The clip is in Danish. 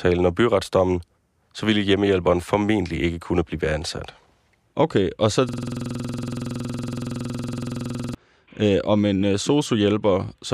og byretsdommen, så ville hjemmehjælperen formentlig ikke kunne blive ansat. Okay, og så øh, om en øh, sosuhjælper, som